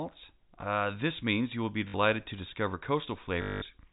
malts. Uh, this means you will be delighted to discover coastal flavors,